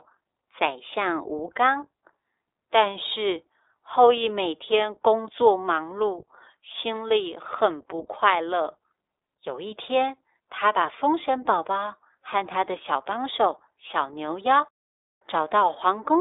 宰相吴刚。但是后羿每天工作忙碌，心里很不快乐。有一天，他把风神宝宝和他的小帮手小牛妖找到皇宫